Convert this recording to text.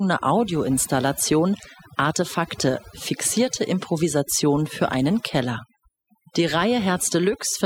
Audioinstallation Artefakte, fixierte Improvisation für einen Keller. Die Reihe Herz Deluxe